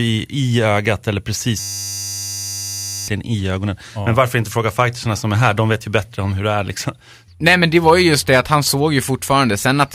vid, i ögat eller precis verkligen i ögonen. Ja. Men varför inte fråga fightersarna. som som är här, de vet ju bättre om hur det är liksom. Nej men det var ju just det att han såg ju fortfarande, sen att det